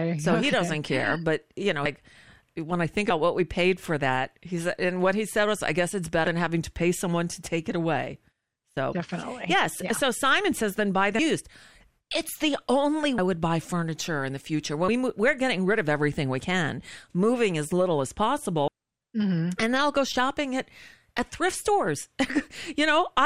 So okay. he doesn't care, but you know, like when I think about what we paid for that, he's and what he said was, I guess it's better than having to pay someone to take it away. So definitely, yes. Yeah. So Simon says, then buy them used. It's the only I would buy furniture in the future. When we mo- we're getting rid of everything we can, moving as little as possible. Mm-hmm. And then I'll go shopping at, at thrift stores. you know, I,